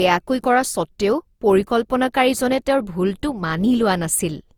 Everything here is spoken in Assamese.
বেয়াকৈ কৰা সত্বেও পৰিকল্পনাকাৰীজনে তেওঁৰ ভুলটো মানি লোৱা নাছিল